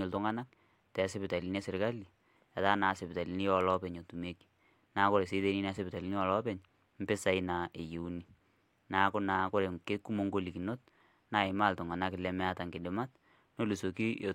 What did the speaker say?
iltung'anak te sipitalini e serkali, netaa naa sipitalini oolopeny etumieki, naa ore sii te kuna sipitalini oo loopeny mpisai naa eyeuni. Neeku naa kekumok ng'olikinot naimaa iltung'anak lemeeta nkidimat nelusoki